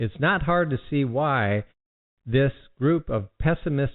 It's not hard to see why this group of pessimistic